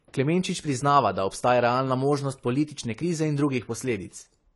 Klemenčič priznava, da obstaja realna možnost politične krize in drugih posledic.